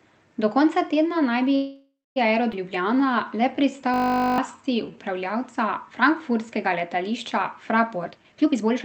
Do konca tedna naj bi Aerodrom Ljubljana le pristal lasti upravljavca frankfurtskega letališča Fraport, kljub izboljšanju